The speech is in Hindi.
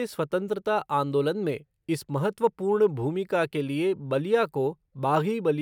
स्वतंत्रता आंदोलन में इस महत्वपूर्ण भूमिका के लिए बलिया को बाग़ी बलिया